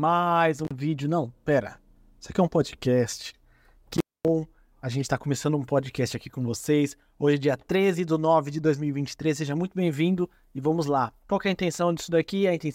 mais um vídeo. Não, pera, isso aqui é um podcast. Que bom, a gente está começando um podcast aqui com vocês. Hoje é dia 13 de 9 de 2023, seja muito bem-vindo e vamos lá. Qual é a intenção disso daqui? A intenção